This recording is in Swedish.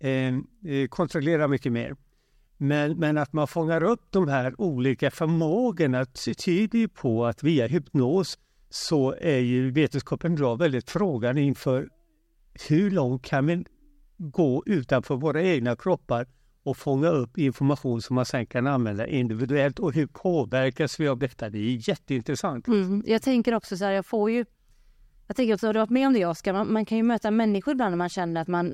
eh, eh kontrollera mycket mer. Men, men, att man fångar upp de här olika förmågorna tyder ju på att via hypnos så är ju vetenskapen idag väldigt frågan inför hur långt kan vi gå utanför våra egna kroppar och fånga upp information som man sen kan använda individuellt och hur påverkas vi av detta? Det är jätteintressant. Mm. Jag tänker också så här, jag får ju jag tänker också, har du varit med om det Oskar? Man, man, kan ju möta människor ibland när man känner att man,